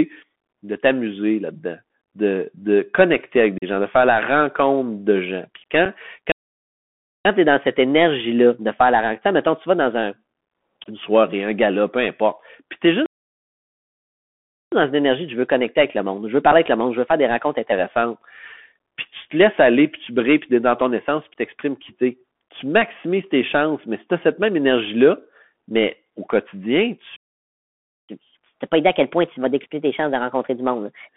de t'amuser là-dedans. De, connecter avec des gens, de faire la rencontre de gens. Puis quand, tu es dans cette énergie-là de faire la rencontre, mettons, tu vas dans une soirée, un gala, peu importe, puis tu es juste dans une énergie de je veux connecter avec le monde, je veux parler avec le monde, je veux faire des rencontres intéressantes. Puis tu te laisses aller, puis tu brilles, puis tu es dans ton essence, puis tu exprimes qui t'es tu maximises tes chances, mais si tu as cette même énergie-là, mais au quotidien, tu n'as pas idée à quel point tu vas décupler tes chances de rencontrer du monde.